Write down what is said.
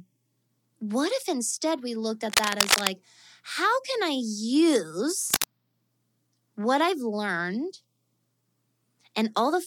what if instead we looked at that as like, how can I use what I've learned and all the